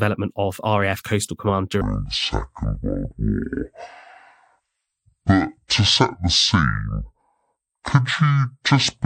development of RAF Coastal Command during the Second World War. But to set the scene, could you just